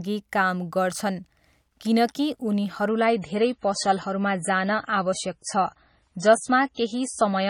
लागि काम गर्छन् किनकि उनीहरूलाई धेरै पसलहरूमा जान आवश्यक छ, जसमा केही समय